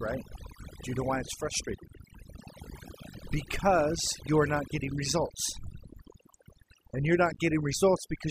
right? Do you know why it's frustrating you? Because you're not getting results. And you're not getting results because